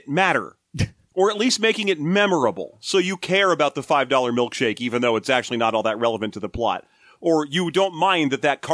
matter. or at least making it memorable. So you care about the $5 milkshake, even though it's actually not all that relevant to the plot or you don't mind that that